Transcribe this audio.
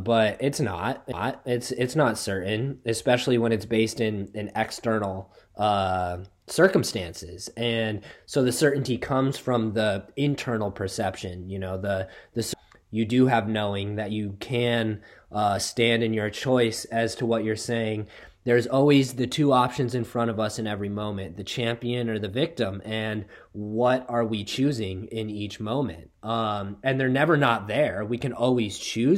but it's not it's it's not certain especially when it's based in in external uh, circumstances and so the certainty comes from the internal perception you know the the you do have knowing that you can uh, stand in your choice as to what you're saying there's always the two options in front of us in every moment the champion or the victim and what are we choosing in each moment um, and they're never not there we can always choose